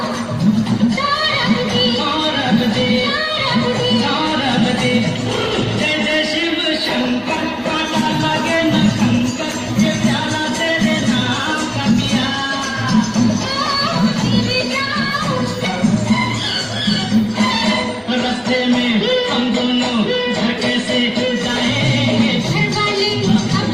Thank you.